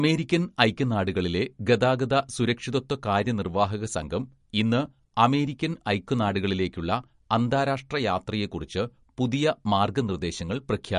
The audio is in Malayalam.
അമേരിക്കന്‍ ഐക്യനാടുകളിലെ ഗതാഗത സുരക്ഷിതത്വ കാര്യനിര്‍വാഹകസംഘം ഇന്ന് അമേരിക്കന്‍ ഐക്യനാടുകളിലേക്കുള്ള അന്താരാഷ്ട്ര യാത്രയെക്കുറിച്ച് പുതിയ മാർഗ്ഗനിർദ്ദേശങ്ങൾ പ്രഖ്യാപിച്ചു.